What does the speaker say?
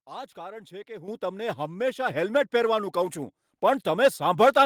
આ જ કારણ છે કે હું તમને હંમેશાં હેલ્મેટ પહેરવાનું કહું છું, પણ તમે સાંભળતા